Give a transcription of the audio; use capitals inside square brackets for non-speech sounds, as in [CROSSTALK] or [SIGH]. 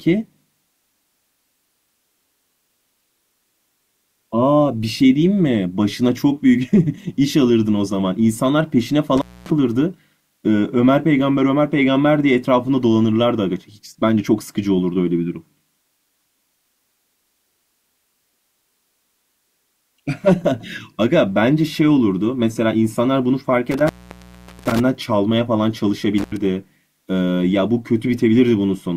peki? Aa bir şey diyeyim mi? Başına çok büyük [LAUGHS] iş alırdın o zaman. İnsanlar peşine falan takılırdı. Ee, Ömer peygamber Ömer peygamber diye etrafında dolanırlardı aga. Hiç, bence çok sıkıcı olurdu öyle bir durum. [LAUGHS] Aga bence şey olurdu. Mesela insanlar bunu fark senden çalmaya falan çalışabilirdi. Ee, ya bu kötü bitebilirdi bunun sonu.